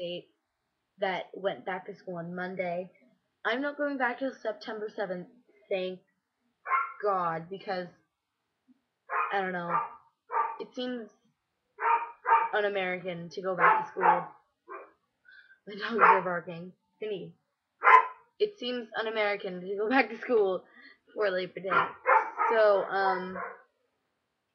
state that went back to school on Monday. I'm not going back till September 7th, thank God, because I don't know. It seems un-American to go back to school. The dogs are barking. Finny, it seems un-American to go back to school for Labor Day. So, um,